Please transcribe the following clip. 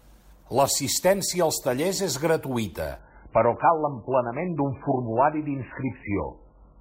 L'assistència als tallers és gratuïta, però cal l'emplenament d'un formulari d'inscripció.